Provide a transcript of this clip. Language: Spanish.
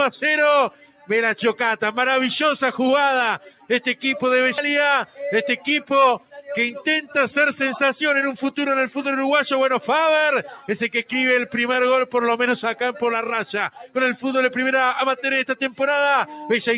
a 0 la Chocata, maravillosa jugada. Este equipo de Bella Italia, este equipo que intenta hacer sensación en un futuro en el fútbol uruguayo. Bueno, Faber ese que escribe el primer gol, por lo menos acá por la raya. Con el fútbol de primera amateur de esta temporada, Bella